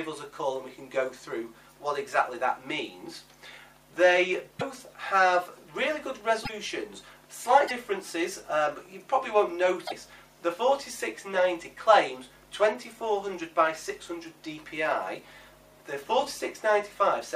us a call and we can go through what exactly that means. They both have really good resolutions, Slight differences, but um, you probably won't notice. The 4690 claims 2400 by 600 dpi. The 4695 says